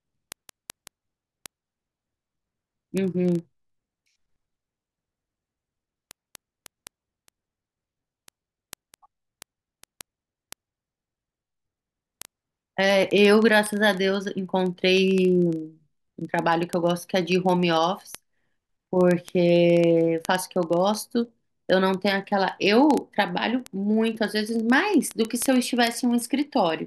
Uhum. É, eu, graças a Deus, encontrei um trabalho que eu gosto, que é de home office, porque eu faço o que eu gosto. Eu não tenho aquela. Eu trabalho muito, às vezes mais do que se eu estivesse em um escritório,